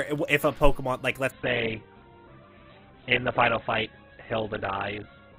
if a Pokemon like let's say in the final fight Hilda dies